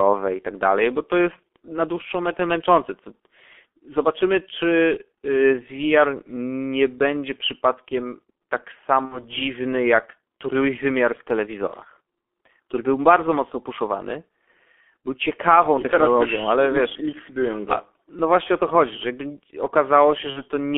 wiarowe i tak dalej, bo to jest na dłuższą metę męczące. To zobaczymy, czy y, VR nie będzie przypadkiem tak samo dziwny jak trójwymiar w telewizorach, który był bardzo mocno puszowany, był ciekawą I technologią, ale wiesz. Likwidują go. A, no właśnie o to chodzi, że jakby okazało się, to nie